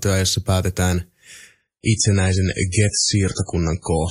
jossa päätetään itsenäisen Geth-siirtokunnan